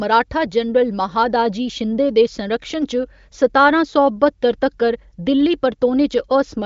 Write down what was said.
Maratha general Mahadaji Shinde दे संरक्षण च सतारां सौ बह्‌त्तर तक्कर दिल्ली परतोने च असमर्थ